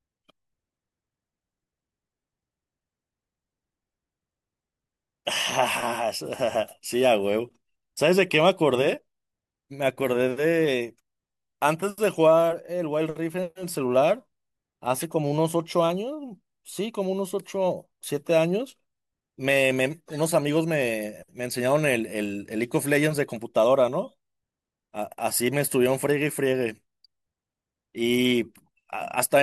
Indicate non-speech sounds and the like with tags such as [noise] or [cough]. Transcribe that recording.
[laughs] Sí, a huevo. ¿Sabes de qué me acordé? Me acordé de, antes de jugar el Wild Rift en el celular, hace como unos ocho años, sí, como unos ocho, siete años. Me, me- unos amigos me, me enseñaron el, el, el League of Legends de computadora, ¿no? A- así me estuvieron friegue y friegue. Y a- hasta me